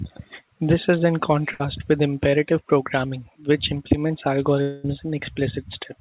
This is in contrast with imperative programming, which implements algorithms in explicit steps.